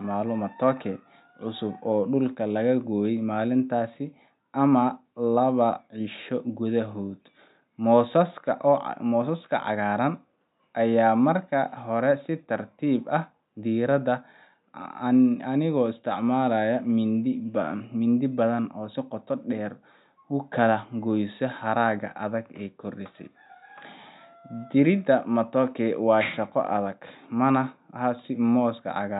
isticmaalo matooke cusub oo dhulka laga gooyay maalintaas ama laba cisho gudahood. Mooskaas cagaaran ayaan marka hore si tartiib ah u diiraa, anigoo isticmaalaya mindi af badan oo si qoto dheer u kala goysa haragga adag ee korkiisa yaalla. Diiridda matooke waa shaqo adag, mana aha sida mooska